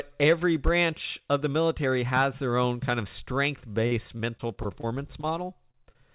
every branch of the military has their own kind of strength based mental performance model